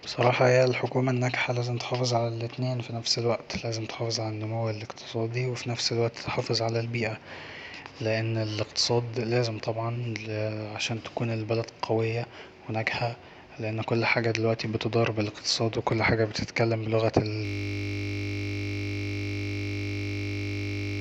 بصراحة هي الحكومة الناجحة لازم تحافظ على الاتنين في نفس الوقت لازم تحافظ على النمو الاقتصادي وفي نفس الوقت تحافظ على البيئة لأن الاقتصاد لازم طبعا عشان تكون البلد قوية وناجحة لأن كل حاجة دلوقتي بتدار بالاقتصاد وكل حاجة بتتكلم بلغة الفلوس